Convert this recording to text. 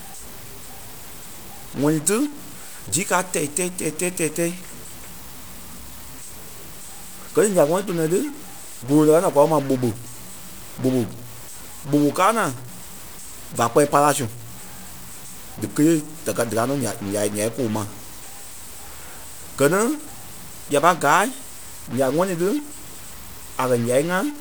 ŋ̀ɔnii ti zii káa tɛi-tɛ́i tɛi-tɛ́i tɛi-tɛ́i. Gɛ ni ǹya-ŋɔnii tɔnɔ ti gúro ta kwa kɛ̀ ma ɓɔɓɔ ɓɔɓɔ. ɓɔɓɔ káa naa va kpɛɛ para su. Díkelee da ka díkɛ naa ǹyai- ǹyai kóo ma. Gɛ ni ya pai gaa ǹya-ŋɔni tí a kɛ̀ ǹyai ŋa.